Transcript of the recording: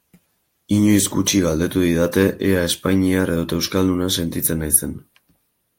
Inoiz gutxi galdetu didate ea espainiar edota euskalduna sentitzen naizen.